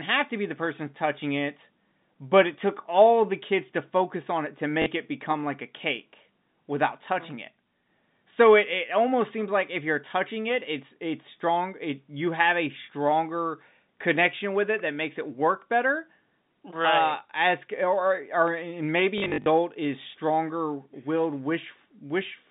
have to be the person's touching it but it took all the kids to focus on it to make it become like a cake without touching it so it, it almost seems like if you're touching it, it's it's strong. It you have a stronger connection with it that makes it work better. Right. Uh, as or or maybe an adult is stronger willed wish wish